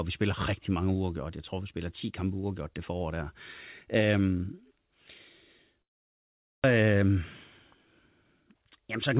og vi spiller rigtig mange uafgjort. Jeg tror, vi spiller 10 kampe uafgjort det forår der. Øhm, øhm, jamen, så kan